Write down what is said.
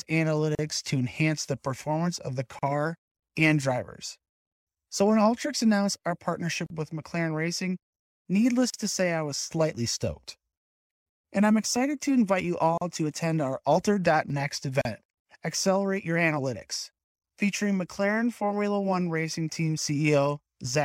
analytics to enhance the performance of the car and drivers. So, when Alteryx announced our partnership with McLaren Racing, needless to say, I was slightly stoked. And I'm excited to invite you all to attend our alter.next event, Accelerate Your Analytics, featuring McLaren Formula One Racing Team CEO Zak